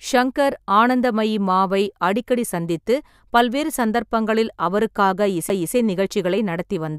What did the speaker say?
ஷங்கர் ஆனந்தமயி மாவை அடிக்கடி சந்தித்து பல்வேறு சந்தர்ப்பங்களில் அவருக்காக இசை நிகழ்ச்சிகளை நடத்தி